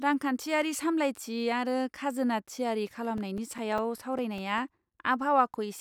रांखान्थियारि सामलायथि आरो खाजोना थियारि खालामनायनि सायाव सावरायनाया आबहावाखौ